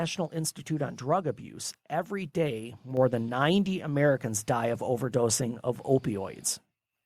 National Institute on Drug Abuse, every day more than 90 Americans die of overdosing of opioids.